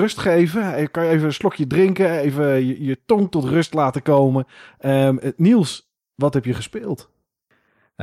rust geven. Eh, kan je even een slokje drinken, even je, je tong tot rust laten komen. Ehm, eh, Niels, wat heb je gespeeld? Nou,